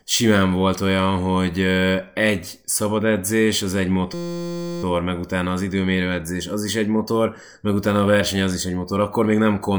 simán volt olyan, hogy egy szabad edzés, az egy motor, meg utána az időmérő edzés, az is egy motor, meg utána a verseny, az is egy motor. Akkor még nem